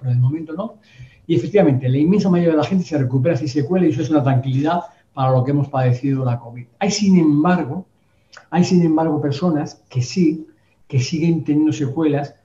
pero de momento no. Y efectivamente, la inmensa mayoría de la gente se recupera sin secuelas y eso es una tranquilidad para lo que hemos padecido la COVID. Hay, sin embargo, hay, sin embargo, personas que sí, que siguen teniendo secuelas.